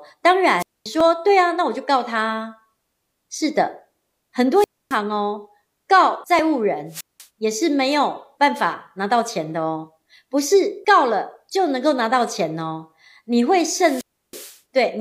当然，说对啊，那我就告他。是的，很多行哦，告债务人也是没有办法拿到钱的哦。不是告了就能够拿到钱哦。你会胜对，